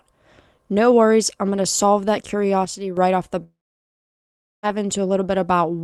No worries, I'm going to solve that curiosity right off the dive into a little bit about